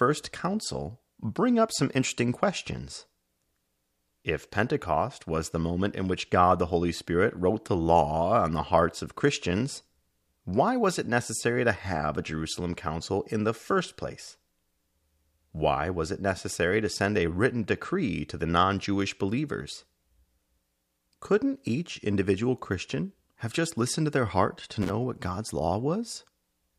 first council bring up some interesting questions. If Pentecost was the moment in which God the Holy Spirit wrote the law on the hearts of Christians, why was it necessary to have a Jerusalem council in the first place? Why was it necessary to send a written decree to the non Jewish believers? Couldn't each individual Christian have just listened to their heart to know what God's law was?